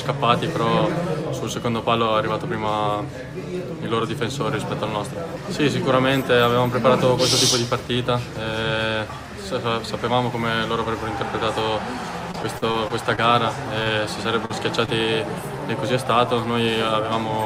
scappati, però sul secondo palo è arrivato prima il loro difensore rispetto al nostro. Sì, sicuramente avevamo preparato questo tipo di partita, eh, sapevamo come loro avrebbero interpretato questo, questa gara eh, si sarebbero schiacciati e così è stato. Noi avevamo